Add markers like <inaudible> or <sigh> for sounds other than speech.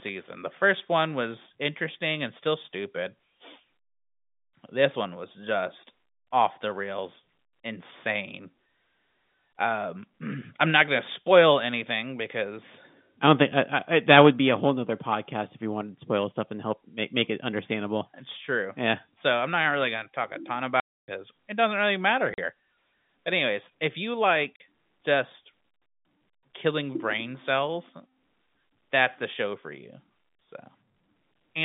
season the first one was interesting and still stupid this one was just off the rails insane. Um, <clears throat> I'm not going to spoil anything because I don't think I, that would be a whole nother podcast if you wanted to spoil stuff and help make, make it understandable. It's true. Yeah. So I'm not really going to talk a ton about because it doesn't really matter here. But, anyways, if you like just killing brain cells, that's the show for you. So,